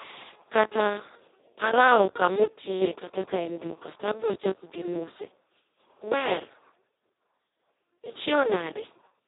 kata arawo kamotiye kata ka en duka tabrochako gi mose. Achieng: Ber, ichiewo nade,